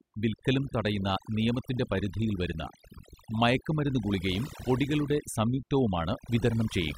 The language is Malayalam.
വിൽക്കലും തടയുന്ന നിയമത്തിന്റെ പരിധിയിൽ വരുന്ന മയക്കുമരുന്ന് ഗുളികയും പൊടികളുടെ സംയുക്തവുമാണ് വിതരണം ചെയ്യുക